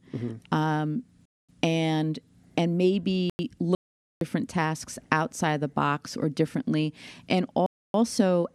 Mm-hmm. Um, and and maybe looking different tasks outside the box or differently. And also,